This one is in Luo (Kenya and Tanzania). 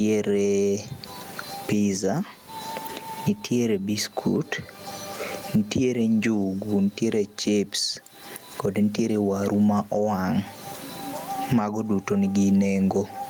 nitiere pizza, nitie biskut, nitiere njugu, nitiere chips[sc] kod nitiere waru ma owang'. Mago duto nigi neng'o